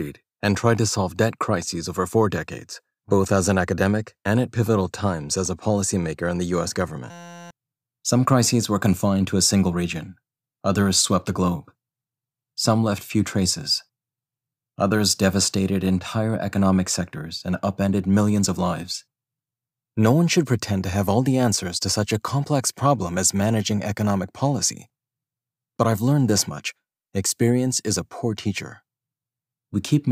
and tried to solve debt crises over four decades, both as an academic and at pivotal times as a policymaker in the US government. Some crises were confined to a single region, others swept the globe. Some left few traces. Others devastated entire economic sectors and upended millions of lives. No one should pretend to have all the answers to such a complex problem as managing economic policy. But I've learned this much Experience is a poor teacher. We keep